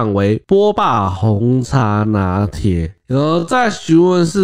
为波霸红茶拿铁。然后再询问是